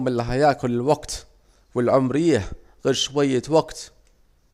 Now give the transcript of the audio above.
النوم الي هياكل الوقت، والعمر ايه غير شوية وقت